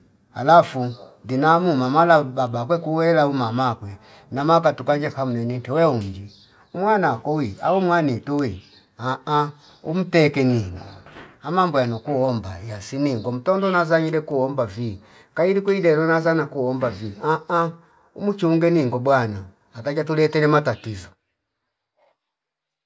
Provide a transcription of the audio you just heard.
alafu ndinamu mamala au baba akwe kuwela umama kwe namaka tukanja fa mneni intoweo unji umwana koi au mwani tuwi ahh umtekenyi ngoto amambo yanokuo mbaiya siningo mtondo nazaile kuomba vi kaile kwidele naza na kuomba vii ahh umuchunge ningo bwana akaja tulie tele matatizo